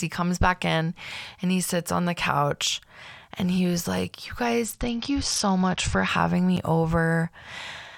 he comes back in and he sits on the couch and he was like, You guys, thank you so much for having me over.